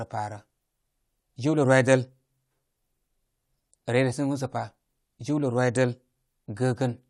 rə parə. Jiwlə rwidəl ren resəgə musəpa jiwlə rwidəl gəgən